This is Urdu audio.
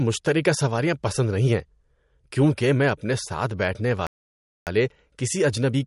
مشترکہ سواریاں پسند نہیں ہیں کیونکہ میں اپنے ساتھ بیٹھنے والے کسی اجنبی